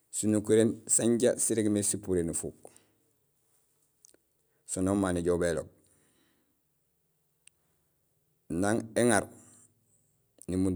Sinukuréén sanja sirégmé sipuré nufuk so noom mama néjool béloob: nang éŋaar, nimundum